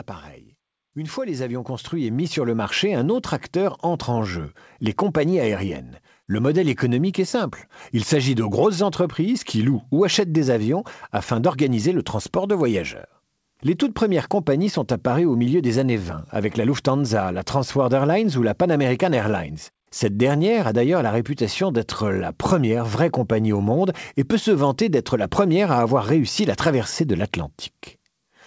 d'appareils. Une fois les avions construits et mis sur le marché, un autre acteur entre en jeu, les compagnies aériennes. Le modèle économique est simple. Il s'agit de grosses entreprises qui louent ou achètent des avions afin d'organiser le transport de voyageurs. Les toutes premières compagnies sont apparues au milieu des années 20, avec la Lufthansa, la Transworld Airlines ou la Pan American Airlines. Cette dernière a d'ailleurs la réputation d'être la première vraie compagnie au monde et peut se vanter d'être la première à avoir réussi la traversée de l'Atlantique.